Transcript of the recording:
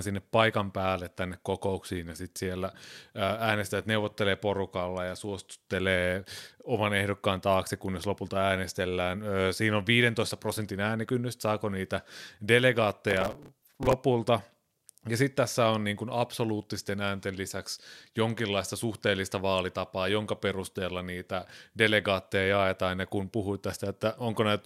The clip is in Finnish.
sinne paikan päälle tänne kokouksiin ja sitten siellä äh, äänestäjät neuvottelee porukalla ja suostuttelee oman ehdokkaan taakse, kunnes lopulta äänestellään. Siinä on 15 prosentin äänikynnys, saako niitä delegaatteja lopulta – ja sitten tässä on niin kuin absoluuttisten äänten lisäksi jonkinlaista suhteellista vaalitapaa, jonka perusteella niitä delegaatteja jaetaan. Ja kun puhuit tästä, että onko näitä